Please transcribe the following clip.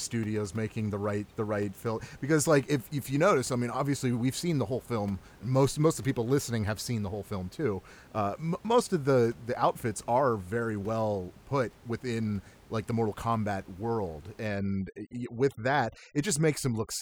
studios making the right the right film because like if if you notice i mean obviously we've seen the whole film most most of the people listening have seen the whole film too uh, m- most of the the outfits are very well put within like the Mortal Kombat world. And with that, it just makes him look